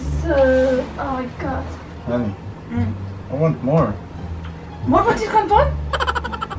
uh, oh my god. Honey, mm. I want more. More what petit canton?